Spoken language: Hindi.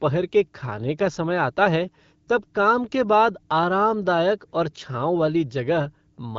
दोपहर के खाने का समय आता है, तब काम के बाद आरामदायक और छांव वाली जगह